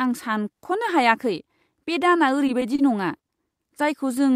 आं सानख'नो हायाखै! बै दाना ओरैबायदि नङा, जायखौ जों